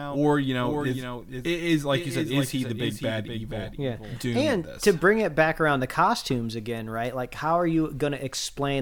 now or you know is is like you said, is he the big bad evil? Yeah. Doom and to bring it back around the costumes again, right? Like, how are you going to explain